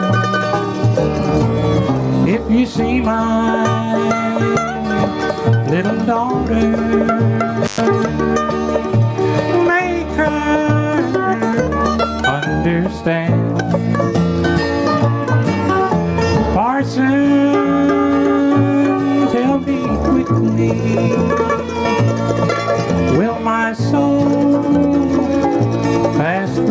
Parson, tell me quickly, will my soul pass